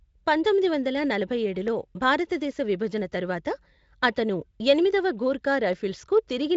పంతొమ్మిది వందల నలభై ఏడులో భారతదేశ విభజన తరువాత, అతను ఎనిమిదవ గూర్ఖా రైఫిల్స్కు తిరిగి